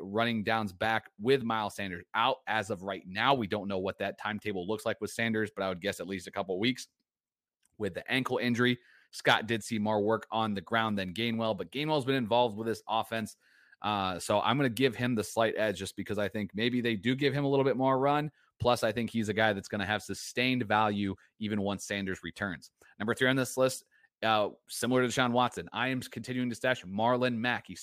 running downs back with Miles Sanders out as of right now. We don't know what that timetable looks like with Sanders, but I would guess at least a couple weeks with the ankle injury. Scott did see more work on the ground than Gainwell, but Gainwell's been involved with this offense. Uh, so I'm going to give him the slight edge just because I think maybe they do give him a little bit more run. Plus, I think he's a guy that's going to have sustained value even once Sanders returns. Number three on this list uh, similar to Deshaun Watson, I am continuing to stash Marlon Mack. He's